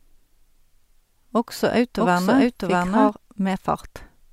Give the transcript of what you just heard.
Også autovernet fikk hard medfart.